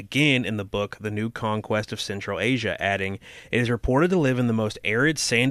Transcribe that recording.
again in the book The New Conquest of Central Asia, adding, It is reported to live in the most arid, sandy